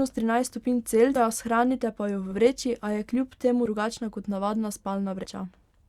trinajst stopinj Celzija, shranite pa jo v vreči, a je kljub temu drugačna kot navadna spalna vreča.